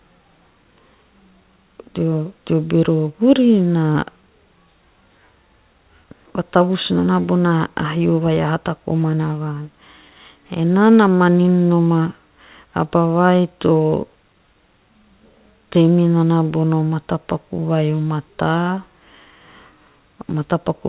teo bero vuri na vatavus nana bona hio vai a hata komana vaan. Enaa na manin nom a aba vai to- to tei minana bono matapaku vai o mataa. matapaku